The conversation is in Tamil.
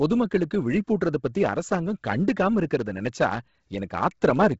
பொது மக்களுக்கு விழிப்பூட்டுறத பத்தி அரசாங்கம் கண்டுக்காம இருக்கிறத நினைச்சா எனக்கு ஆத்திரமா இருக்கு.